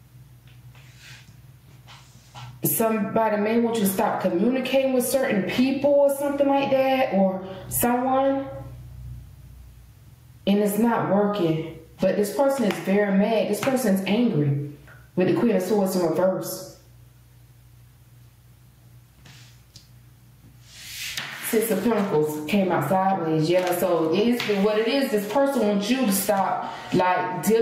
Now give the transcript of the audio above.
Somebody may want you to stop communicating with certain people or something like that, or someone, and it's not working. But this person is very mad. This person is angry with the Queen of Swords in reverse. Six of Pentacles came out sideways. Yeah, so it's what it is. This person wants you to stop like